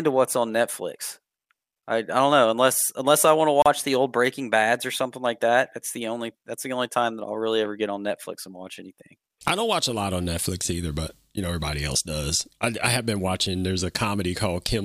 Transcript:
into what's on Netflix. I, I don't know unless unless I want to watch the old Breaking Bad's or something like that. That's the only that's the only time that I'll really ever get on Netflix and watch anything. I don't watch a lot on Netflix either, but you know everybody else does. I, I have been watching. There's a comedy called Kim's